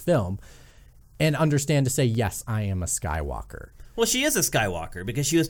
film, and understand to say yes, I am a Skywalker. Well, she is a Skywalker because she was